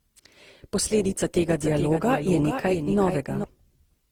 Posledica tega dialoga je nekaj novega.